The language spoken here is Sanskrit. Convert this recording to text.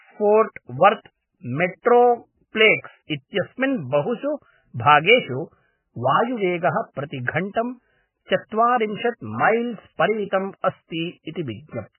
फ़ोर्ट् वर्थ् मेट्रोप्लेक्स् इत्यस्मिन् बहुषु भागेषु वायुवेगः प्रतिघण्टं चत्वारिंशत् मैल्स् परिमितम् अस्ति इति विज्ञप्तम्।